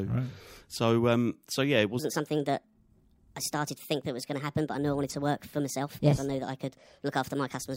right. so um, so yeah, it wasn't something that I started to think that was going to happen, but I knew I wanted to work for myself because I knew that I could look after my customers